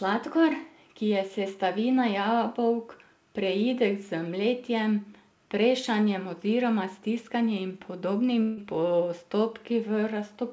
Sladkor, ki je sestavina jabolk, preide z mletjem, prešanjem oziroma stiskanjem in podobnimi postopki v